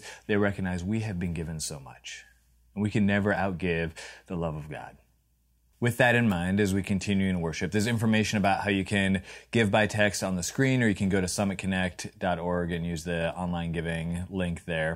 they recognize we have been given so much and we can never outgive the love of God. With that in mind, as we continue in worship, there's information about how you can give by text on the screen, or you can go to summitconnect.org and use the online giving link there.